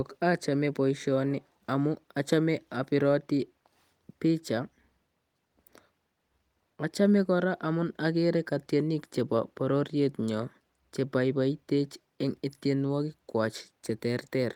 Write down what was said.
achame boisioni amu achame abiroti picha, achame kora amun akere ka tyenik chebo bororyenyo cheboiboitech en ityenwogikwach che terter.